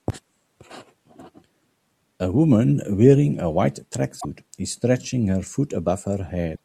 A woman wearing a white tracksuit is stretching her foot above her head.